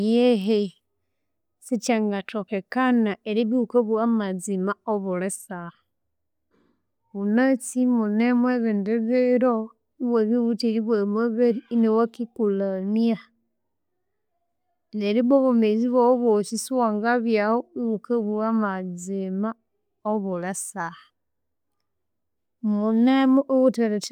Eyihi sikyangathokekana eribya wukabugha amazima okobuli saha. Wunasi munemu ebindi biro iwabya wuwithe eribugha amabehi iniwo akikilhamya neryu ibwa obwomezi bwawu obwosi siwangabyahu iwukabugha amazima obuli saha. Munemu iwuwithe eritheba